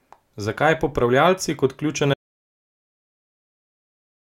Zakaj popravljalci, kot ključen